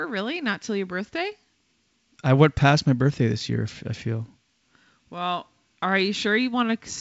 really? Not till your birthday? I went past my birthday this year. I feel. Well, are you sure you want to